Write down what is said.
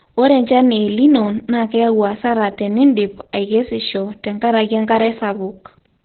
ore enchan e elnino naa keyau asara tenidip aikesisho tenkaraki enkare sapuk